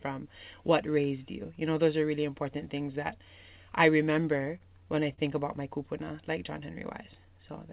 from, what raised you. You know, those are really important things that I remember when I think about my kupuna, like John Henry Wise. So that's